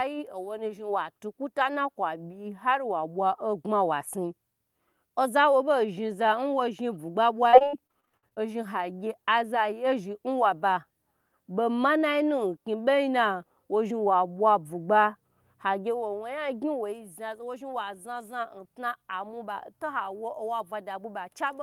yi owonu zhn watu kwtana kwa byi ar wa bwa ogbma wa si oza wo bo zhn wo zhn bugba bwayi ho zhn agye aza ye zhn n waba bo manana nkni boyonu wo zhn wa bwa zhn wa za za to amu to awo owa bwada bwi ba cha